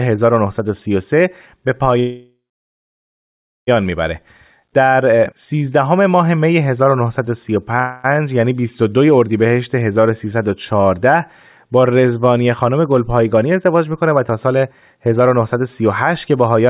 1933 به پایان میبره در 13 ماه می 1935 یعنی 22 اردیبهشت 1314 با رزوانی خانم گلپایگانی ازدواج میکنه و تا سال 1938 که هایان